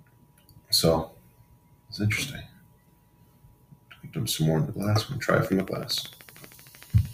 So it's interesting. Dump some more in the glass. We'll try from the glass.